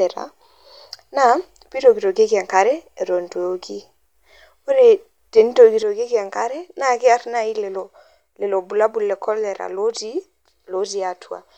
cholera, naa, pitokitokieki enkare, eton itu eoki. Ore tenitokitokieki enkare, na kear nai lelo bulabul le cholera lotii, lotii atua.